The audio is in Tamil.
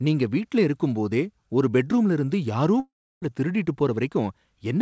நீங்க வீட்ல இருக்கும்போதே ஒரு பெட்ரூம்ல இருந்து யாரோ திருடிட்டு போற வரைக்கும் என்ன